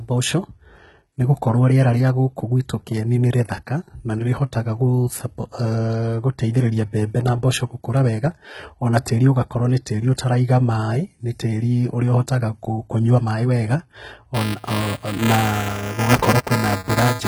mboco nĩgũkorwo rĩera rĩa gũkũ gwitũ Kĩeni nĩrĩthaka na nĩrĩhotaga gũteithĩrĩria mbembe na mboco gũkũra wega ona tĩri ũgakorwo nĩ tĩri ũtaraiga maĩ, nĩ tĩri ũrĩa ũhotaga kũnywa maĩ wega na gũgakorwo kwĩna mbura